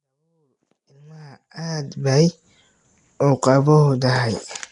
Dabool ilmaha, aad bay uu qabowdahay.